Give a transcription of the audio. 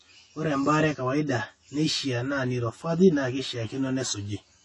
Ore embaare e kawaida naishiaa e neuropathy naa keishiakino nesuji,